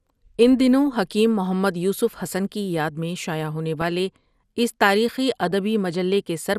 ان دنوں حکیم محمد یوسف حسن کی یاد میں شائع ہونے والے اس تاریخی ادبی مجلے کے سر